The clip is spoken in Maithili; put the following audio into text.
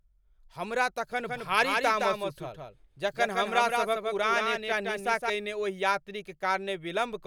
हमरा तखन भारी तामस उठल जखन हमरासभक उड़ान एकटा निसा कयने ओहि यात्रीक कारणे विलम्ब